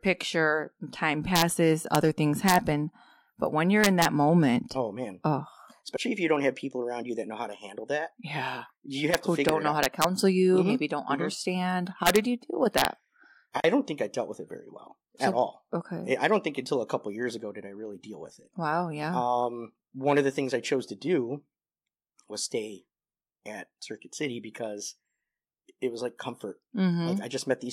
picture, time passes, other things happen. But when you're in that moment, oh man, oh, especially if you don't have people around you that know how to handle that. Yeah, you have to who don't know out. how to counsel you, mm-hmm. maybe don't mm-hmm. understand. How did you deal with that? I don't think I dealt with it very well at so, all. Okay. I don't think until a couple years ago did I really deal with it. Wow, yeah. Um, one of the things I chose to do was stay at Circuit City because it was like comfort. Mm-hmm. Like I just met these